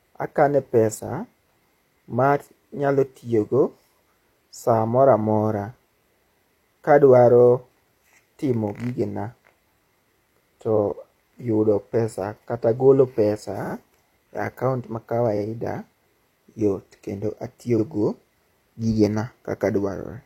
akane pesa ma anyalo tiyogo saa moramora, ka adwaro timo gigena, to yudo pesa kata golo pesa e account ma [cs[kawaida yot, kendo atiyogo gigena kakadwarore.